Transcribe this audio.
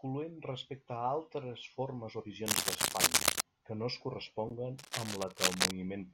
Excloent respecte a altres formes o visions d'Espanya que no es corresponguen amb la que el moviment